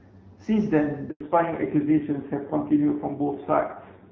since then the spying accusations have continued from both sides